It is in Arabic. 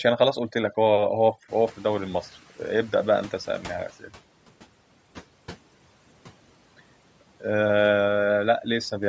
انا خلاص قلت لك هو هو في هو في الدوري المصري ابدأ بقى انت سألني على اسئله أه لا لسه